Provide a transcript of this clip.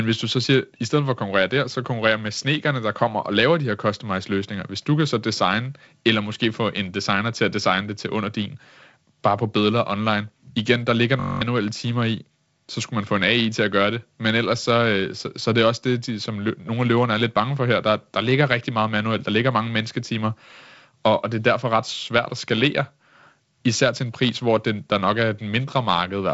hvis du så siger, at i stedet for at konkurrere der, så konkurrere med snekerne, der kommer og laver de her customized løsninger. Hvis du kan så designe, eller måske få en designer til at designe det til under din, bare på billeder online. Igen, der ligger manuelle timer i, så skulle man få en AI til at gøre det. Men ellers så, øh, så, så det er også det, de, som lø, nogle af løverne er lidt bange for her. Der, der ligger rigtig meget manuelt, der ligger mange mennesketimer, og, og det er derfor ret svært at skalere, især til en pris, hvor den, der nok er et mindre marked i hvert